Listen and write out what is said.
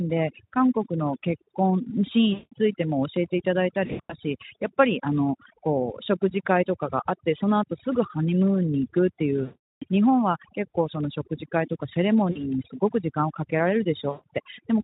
ンで韓国の結婚シーついても教えていただいたりしたしやっぱりあのこう食事会とかがあってその後すぐハニムーンに行くっていう日本は結構その食事会とかセレモニーモにすごく時間をかけられるでしょってでも